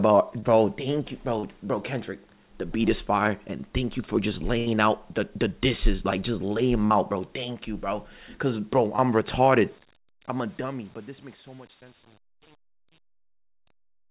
about bro, thank you, bro, bro, Kendrick. The beat is fire, and thank you for just laying out the the disses, like just lay them out, bro. Thank you, bro. Cause bro, I'm retarded. I'm a dummy, but this makes so much sense to me. Thank Thank you, bro. Lover boy, certified